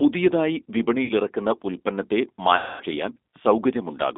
പുതിയതായി വിപണിയിലിറക്കുന്ന ഉൽപ്പന്നത്തെ ചെയ്യാൻ സൗകര്യം ഉണ്ടാകും